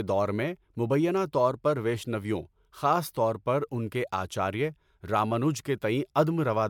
دور میں، مبینہ طور پر ویشنویوں، خاص طور پر ان کے آچاریہ، رامانج کے تئیں عدم